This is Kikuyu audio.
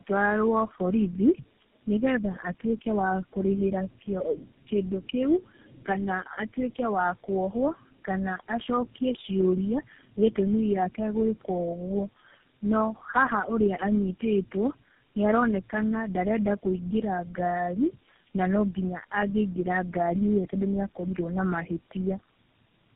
atwarwo borithi, nĩgetha atwĩke wa kũrĩhĩra kío kĩndũ kĩu, kana atwĩke wa kuohwo, kana acokie ciũria, gĩtũmi gĩake gwĩka ũguo. No haha ũrĩa anyitĩtwo, nĩaronekana ndarenda kũingĩra ngari, na nonginya angĩingĩra ngari ĩyo tondũ nĩakorirwo na mahĩtia.